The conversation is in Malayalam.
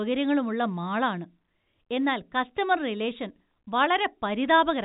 സൗകര്യങ്ങളുമുള്ള മാളാണ്, എന്നാല്‍ കസ്റ്റമര്‍ റിലേഷന്‍ വളരെ പരിതാപകരമാണ്.